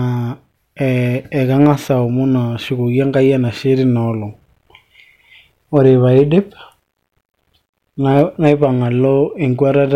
eh, kanga'as aomon ashukoki Enkai enashe tina olong ore paidip naipang alo enkuatata